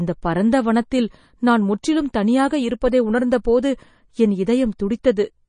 இந்தப் பரந்த வனத்தில் நான் முற்றிலும் தனியாக இருப்பதை உணர்ந்தபோது என் இதயம் துடித்தது.